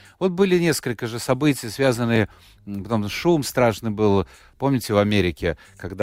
вот были несколько же событий, связанные, потом шум страшный был, помните, в Америке, когда